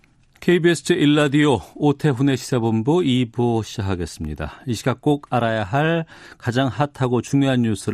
KBS 제1라디오 오태훈의 시사본부 2부 시작하겠습니다. 이 시각 꼭 알아야 할 가장 핫하고 중요한 뉴스를